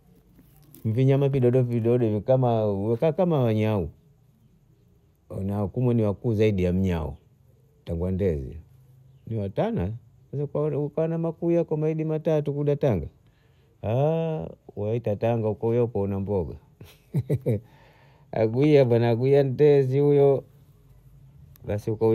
Vinyama vidodo vidodo kama kama wanyau wakumwene wakuu Zaidi ya myau watakuwa ndezi hao ni watana ukawa na makuya wawili watatu kuna tana waita tanga kuya kuona mboga akuiya akuiya ndezi huyo basi kuyu